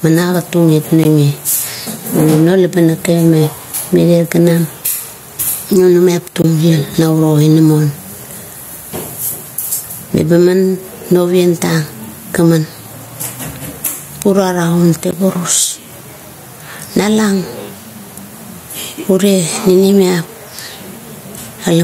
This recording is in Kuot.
man agat tung it, me ira lauke me ninimiap tng nau uro inamon. Leba man novientang gaman gurarang un tevurus. Nalang ure ninimiap au